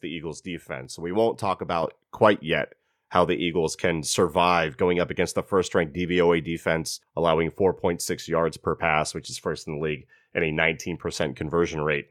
the Eagles defense. So we won't talk about quite yet how the Eagles can survive going up against the first ranked DVOA defense, allowing 4.6 yards per pass, which is first in the league, and a 19% conversion rate